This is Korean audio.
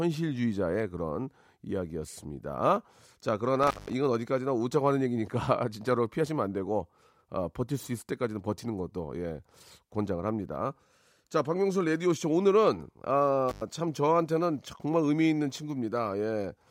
극현실주의자의 그런 이야기였습니다. 자, 그러나 이건 어디까지나 우차고 하는 얘기니까 진짜로 피하시면 안 되고 어, 버틸 수 있을 때까지는 버티는 것도 예, 권장을 합니다. 자, 박명수 레디오 씨 오늘은 아, 참 저한테는 정말 의미 있는 친구입니다. 예.